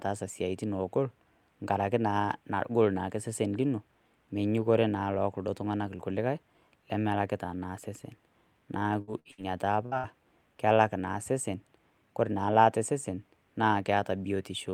ataasa siatin oogol ngaraki naa naa egol naake osesen lino, menyunyukore naa kuldo tunganak kulikae lemelakita naa sesen. Naaku inia taa paa kelak naa osesen, kore naa ilaata osesen naa keata biotisho